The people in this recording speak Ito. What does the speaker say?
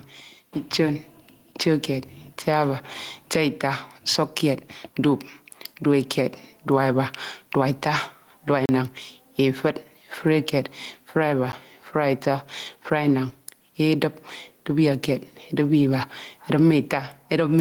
itin, ituikied, itiaba, itiaita, usuk kied, dup, dupekid, dupeba, dupeta, dupenañ, efud, efudekied, efudeba, efueta, efudenañ, edip. Edip ma kied, edip ma iba, edip ma ita, edip ma